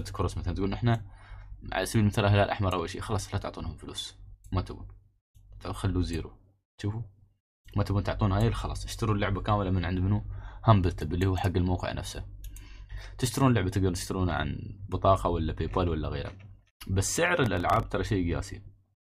كروس مثلا تقول احنا على سبيل المثال الهلال الاحمر اول شيء خلاص لا تعطونهم فلوس ما تبون طيب خلوا زيرو شوفوا ما تبون تعطون هاي خلاص اشتروا اللعبه كامله من عند منو هامبل تب اللي هو حق الموقع نفسه تشترون لعبه تقدرون تشترونها عن بطاقه ولا باي بال ولا غيره بس سعر الالعاب ترى شيء قياسي